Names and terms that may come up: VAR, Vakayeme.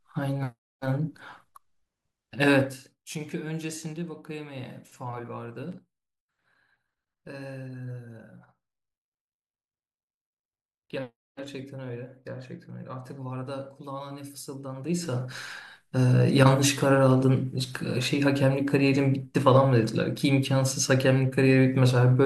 Aynen. Evet. Çünkü öncesinde Vakayeme'ye faul vardı. Ee, Gerçekten öyle. Gerçekten öyle. Artık VAR'da kulağına ne fısıldandıysa e, yanlış karar aldın, şey hakemlik kariyerin bitti falan mı dediler ki imkansız hakemlik kariyeri bitmez. Eğer